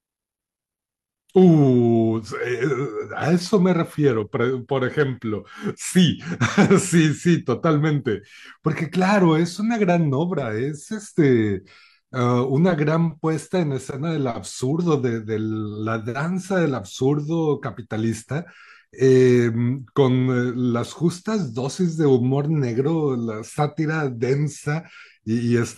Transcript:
Uh, eh, a eso me refiero, pre- por ejemplo. Sí, sí, sí, totalmente. Porque claro, es una gran obra, es este, ah, una gran puesta en escena del absurdo, de, de la danza del absurdo capitalista, eh, con eh, las justas dosis de humor negro, la sátira densa y, y, este,